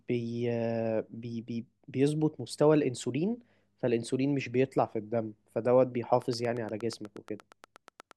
بي آه، بي بي بيظبط مستوى الانسولين فالانسولين مش بيطلع في الدم فدوت بيحافظ يعني على جسمك وكده